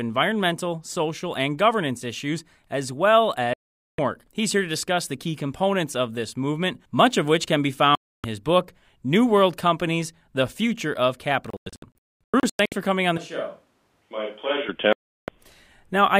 environmental, social, and governance issues, as well as teamwork. He's here to discuss the key components of this movement, much of which can be found his book, New World Companies The Future of Capitalism. Bruce, thanks for coming on the show. My pleasure, Tim. Now, I